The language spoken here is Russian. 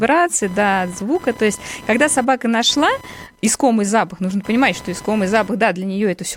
вибрации, да, от звука. То есть, когда собака нашла искомый запах, нужно понимать, что искомый запах, да, для нее это все